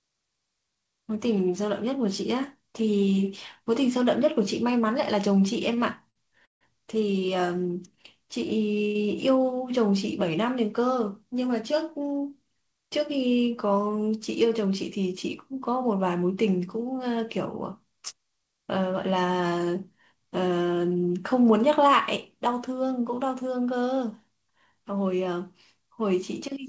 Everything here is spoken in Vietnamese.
mối tình sâu đậm nhất của chị á thì mối tình sâu đậm nhất của chị may mắn lại là chồng chị em ạ thì ờm, chị yêu chồng chị 7 năm liền cơ nhưng mà trước trước khi có chị yêu chồng chị thì chị cũng có một vài mối tình cũng ờ, kiểu ờ, gọi là ờ, không muốn nhắc lại đau thương cũng đau thương cơ hồi ờ, hồi chị trước khi